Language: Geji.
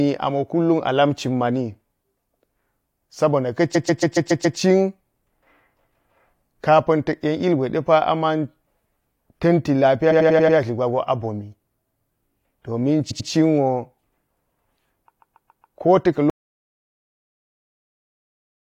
a mo kullum a lam cin mani sa bonna ka̱ cin kapa̱n ta̱k yen ilgwe de pa a man tanti lafiya dli, gwa go a bomii damin cin wo ko ta̱ ka̱